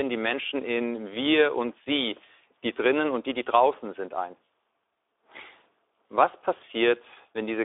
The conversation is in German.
die Menschen in wir und sie, die drinnen und die, die draußen sind, ein. Was passiert, wenn diese